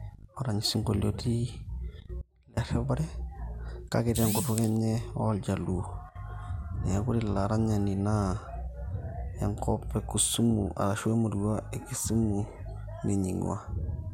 orany isinkolioti errepare kake te enkutuk enye oljaluo neeku ore ilo aranyani naa enkop e Kisumu arashu emurua emurrua e Kisumu ninye ing'uaa.